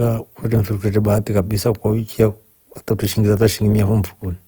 Kwetre mfiri kutetre bahati kabisa ukaukya utate hata shilingi mia ho mfukoni.